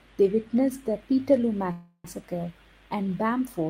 they witnessed the Peterloo Massacre, and Bamford